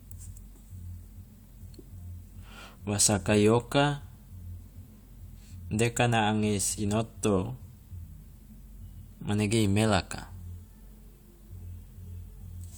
wa sakai oka dekana ange sinoto manege i melaka,